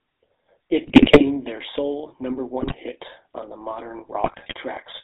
It became their sole number-one hit on the Modern Rock Tracks